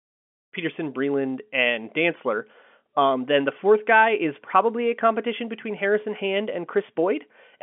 three are Peterson, Breeland, and Dantzler, um, then the fourth guy is probably a competition between Harrison Hand and Chris Boyd,